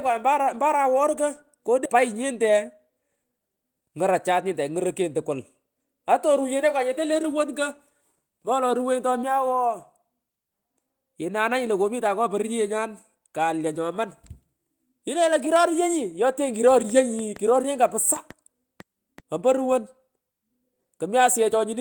mbara mbara ghee ko kadeng paypay nyinte ngarachat nyinte ngorokenyi tukul ato orufenekwa nyete le ruwon ko ompowolo ruwenyi nyete le ogho ooh inananyi lo kamitan ngo pororyenyan kalya nyoman ilenyi io kiroriyenyi yotenyi kiroriyenyi kirorwenyi kafsa kumugh omio ruwori kimi asijech ooh nyini